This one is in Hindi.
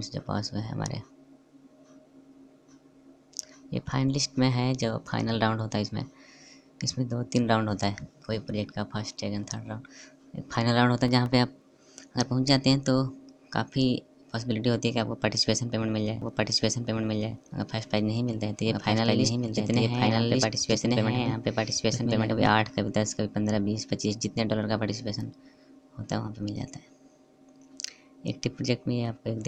जो पास हुए हैं हमारे ये फाइनलिस्ट में है जो फाइनल राउंड होता है इसमें इसमें दो तीन राउंड होता है कोई प्रोजेक्ट का फर्स्ट सेकेंड थर्ड राउंड एक फाइनल राउंड होता है जहाँ पे आप अगर पहुँच जाते हैं तो काफ़ी पॉसिबिलिटी होती है कि आपको पार्टिसिपेशन पेमेंट मिल जाए अगर फर्स्ट प्राइज़ नहीं मिलता है तो ये फाइनल लिस्ट जितने हैं यहाँ पे पार्टिसिपेशन पेमेंट हमें कुछ मिलेगा कभी आठ कभी दस कभी पंद्रह बीस पच्चीस जितने डॉलर का पार्टिसिपेशन होता है वहाँ पे मिल जाता है एक्टिव प्रोजेक्ट में ये आपको एक